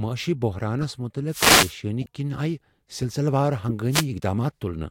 معاشی بحرانس متعلق پریشٲنی كِنۍ آیہِ سِلسِلہِ وار ہنگٲمی اقدامات تُلنہٕ